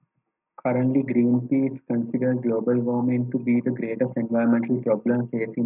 Currently Greenpeace considers global warming to be the greatest environmental problem facing